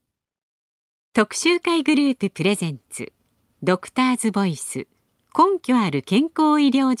特集会グループプレゼンツ、ドクターズボイス、根拠ある健康医療